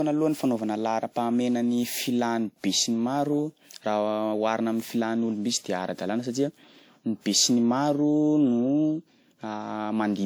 aloha ny fanaovana laharam-pahamehana ny filàn'ny be sy ny maro raha oharina am'filàn'ny olom-bitsy de ara-dalàna satria ny be sy ny maro no mandidy